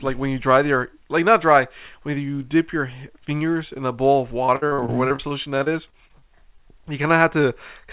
like when you dry your like not dry when you dip your fingers in a bowl of water or mm-hmm. whatever solution that is. You kind of have to